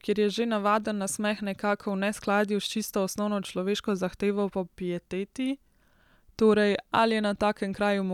kjer je že navaden nasmeh nekako v neskladju s čisto osnovno človeško zahtevo po pieteti, torej, ali je na takem kraju